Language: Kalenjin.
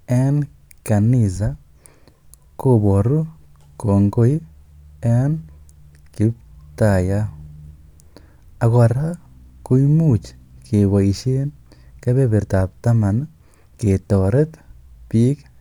en kanisa koboru kongoi en Kiptaiyat, ak kora ko imuch keboisien kebebertab taman ketoret biik